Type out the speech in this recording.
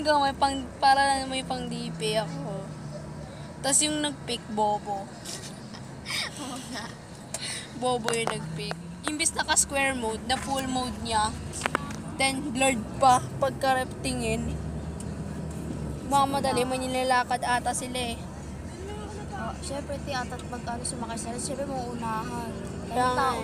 ko, may pang, para lang may pang DP ako. Tapos yung nag-pick, bobo. Bobo yung nag-pick. Imbis naka-square mode, na full mode niya. Then, blurred pa pagka-reptingin. Mamadali, may nilalakad ata sila eh. Oh, Siyempre, ti atat mag-ano sumakasya. Siyempre, mauunahan. Kaya tao,